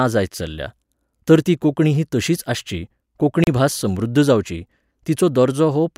जायत चल्ल्या. तर ती कोंकणी ही तशीच आसची, कोंकणी भास समृद्ध जावची, तिचो दर्जो हो